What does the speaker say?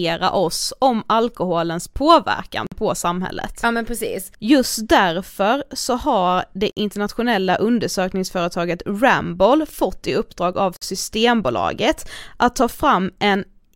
oss om alkoholens påverkan på samhället. Ja men precis. Just därför så har det internationella undersökningsföretaget Ramboll fått i uppdrag av Systembolaget att ta fram en